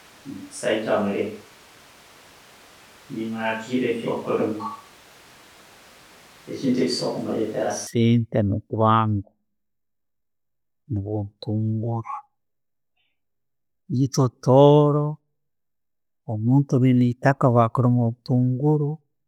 ndimusaijja muliimi ne'muragiiriila ebyo'kuliima. Ekintu echikusobora kumuleetera sente omubwangu nubwo'obutungulu, omuntu haiyina etaaka bwakuliima obutunguru,